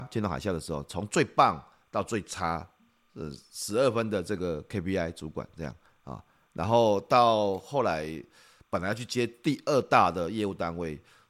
震动海啸的时候，从最棒到最差，呃，十二分的这个 KPI 主管这样啊，然后到后来本来去接第二大的业务单位，